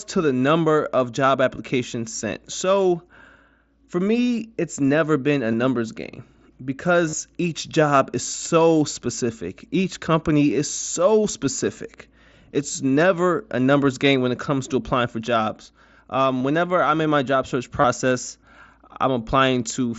to the number of job applications sent, so for me, it's never been a numbers game because each job is so specific, each company is so specific. It's never a numbers game when it comes to applying for jobs. Um, whenever I'm in my job search process, I'm applying to